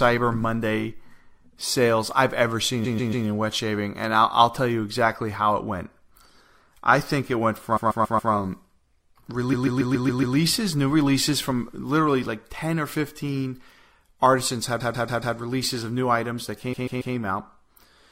Cyber Monday sales I've ever seen in wet shaving, and I'll, I'll tell you exactly how it went. I think it went from releases, new releases from literally like 10 or 15 artisans had releases of new items that came out.